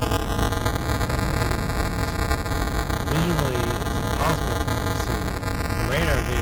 because it can keep you from hitting things. Visually, it's impossible for me to see radar is able